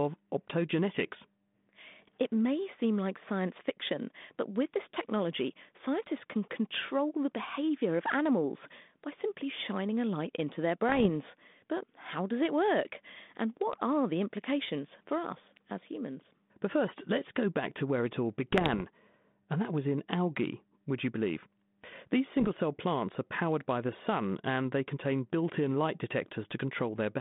of optogenetics. It may seem like science fiction, but with this technology, scientists can control the behaviour of animals by simply shining a light into their brains. But how does it work? And what are the implications for us as humans? But first, let's go back to where it all began, and that was in algae would you believe? These single cell plants are powered by the sun and they contain built in light detectors to control their